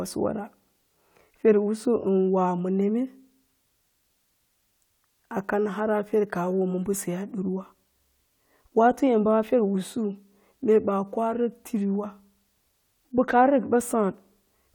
ferwasowara, fer'usu ən wa ma neme a kana har fer kaa woma mbəseyaa ɗurwa, waato emɓa a fer'usu mee ɓaa koa rək tiriwa mbə kaa rəkɓa sáád